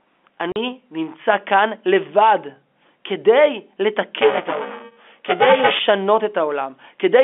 אני נמצא כאן לבד כדי לתקן את העולם, כדי לשנות את העולם, כדי